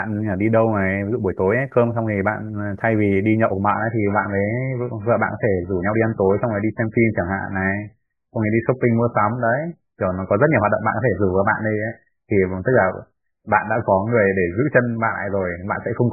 bạn đi đâu này, ví dụ buổi tối ấy, cơm xong thì bạn à, thay vì đi nhậu cùng bạn ấy, thì bạn với vợ vợ bạn có thể rủ nhau đi ăn tối xong rồi đi xem phim chẳng hạn này, xong rồi đi shopping mua sắm đấy, kiểu nó có rất nhiều hoạt động bạn có thể rủ vợ bạn đi ấy, thì tức là bạn đã có người để giữ chân bạn lại rồi, bạn sẽ không